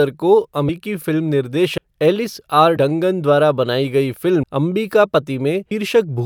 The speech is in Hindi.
को अमेरिकी फिल्म निर्देशक एलिस आर. डंगन द्वारा बनाई गई फिल्म अंबिकापति में शीर्षक